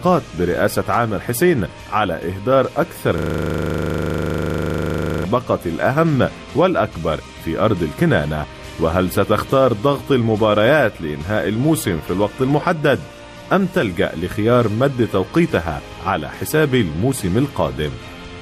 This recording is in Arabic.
برئاسة عامر حسين على إهدار أكثر من المسابقة الأهم والأكبر في أرض الكنانة؟ وهل ستختار ضغط المباريات لإنهاء الموسم في الوقت المحدد أم تلجأ لخيار مد توقيتها على حساب الموسم القادم